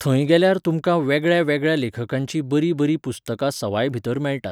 थंय गेल्यार तुमकां वेगळ्या वेगळ्या लेखकांचीं बरीं बरीं पुस्तकां सवाय भितर मेळटात.